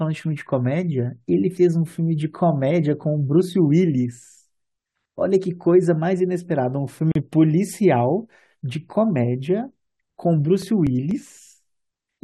falando de filme de comédia. Ele fez um filme de comédia com o Bruce Willis. Olha que coisa mais inesperada. Um filme policial de comédia com Bruce Willis